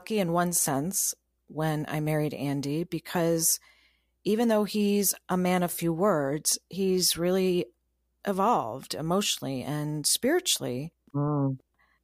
lucky in one sense when I married Andy because even though he's a man of few words, he's really evolved emotionally and spiritually. Mm.